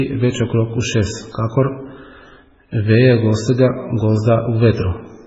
več okrog ušes kakor veje gostega gozda v vetru.